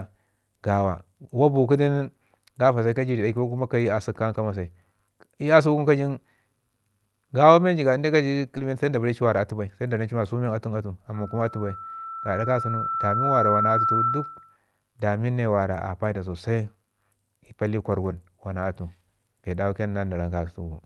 gawa. Wa bukudu nin gafa se kayi ri dagai ko ka yi asək kayi kan ka masai. Ii asək ngum ka ju gawa nin ka si da ba ri ci wara atu bai sa dara mi ci ma su men atu ko ma atu bai. Gaɗa ka sunu damin wanda wana atu tuku damin ne wara a paida sosai ii paii kwargun wana atu, bee dawu ke nan nan na ramka sunu.